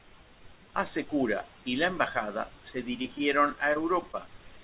Hasekura y la embajada se dirigieron a Europa,